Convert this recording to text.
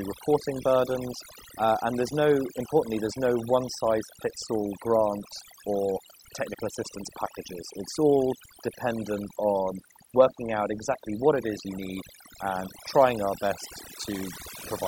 reporting burdens, uh, and there's no importantly there's no one size fits all grants or technical assistance packages. It's all dependent on working out exactly what it is you need and trying our best to provide